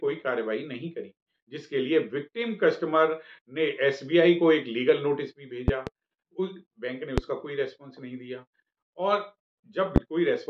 कोई कार्रवाई नहीं करी जिसके लिए विक्टिम कस्टमर ने एस को एक लीगल नोटिस भी भेजा बैंक ने उसका कोई रेस्पॉन्स नहीं दिया और जब कोई रेस्पॉन्स